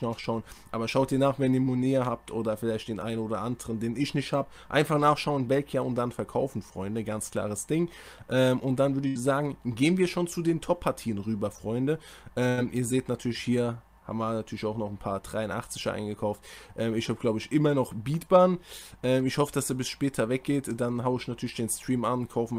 nachschauen. Aber schaut ihr nach, wenn ihr Munir habt oder vielleicht den einen oder anderen, den ich nicht habe. Einfach nachschauen, Belkia und dann verkaufen, Freunde. Ganz klares Ding. Ähm, und dann würde ich sagen, gehen wir schon zu den Top-Partien rüber, Freunde. Ähm, ihr seht natürlich hier haben wir natürlich auch noch ein paar 83er eingekauft. Ähm, ich habe, glaube ich, immer noch Beatbahn. Ähm, ich hoffe, dass er bis später weggeht. Dann haue ich natürlich den Stream an, kaufen